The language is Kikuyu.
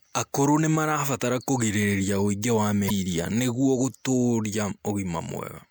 Akũrũ nimarabatara kũgirĩrĩrĩa ũingĩ wa mecirĩa nĩguo gũtũrĩa ũgima mwega